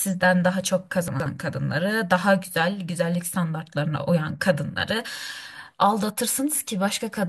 sizden daha çok kazanan kadınları, daha güzel güzellik standartlarına uyan kadınları aldatırsınız ki başka